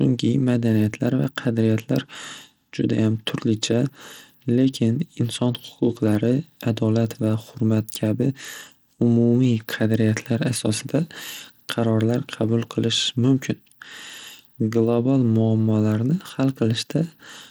chunki, madaniyatlar va qadriyatlar judayam turlicha. Lekin, inson huquqlari adolat va xurmat kabi umumiy qadriyatlar asosida qarorlar qabul qilish mumkin. Global muammolarni hal qilishda